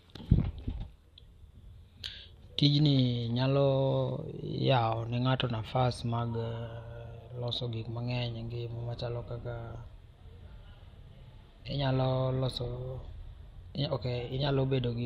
Tijni nyalo yao ne ngato nafas mag loso gik mangeny e ngima machalo kaka, inyalo loso ,ok, inyalo bedo